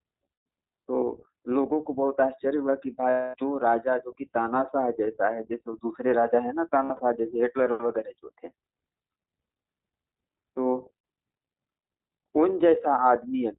तो लोगों को बहुत आश्चर्य हुआ कि भाई जो राजा जो कि तानाशाह जैसा है जैसे वो दूसरे राजा है ना तानाशाह जैसे हिटलर वगैरह जो थे तो उन जैसा आदमी